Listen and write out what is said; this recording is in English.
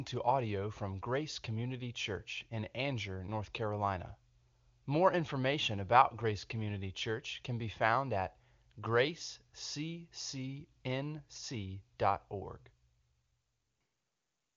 to audio from Grace Community Church in Angier, North Carolina. More information about Grace Community Church can be found at graceccnc.org.